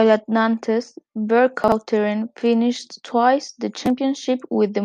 at Nantes, Vercauteren finished twice the championship with the